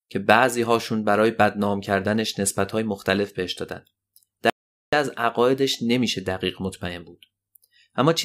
که بعضی هاشون برای بدنام کردنش نسبت های مختلف بهش دادن. در از عقایدش نمیشه دقیق مطمئن بود. اما